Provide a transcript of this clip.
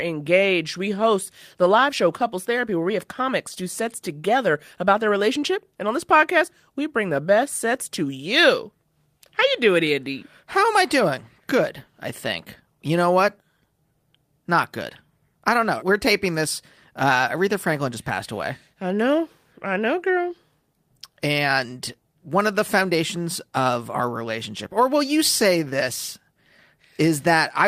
engaged. We host the live show Couples Therapy, where we have comics do sets together about their relationship. And on this podcast, we bring the best sets to you. How you doing, Andy? How am I doing? Good, I think. You know what? Not good. I don't know. We're taping this. Uh, Aretha Franklin just passed away. I know. I know, girl. And one of the foundations of our relationship, or will you say this, is that I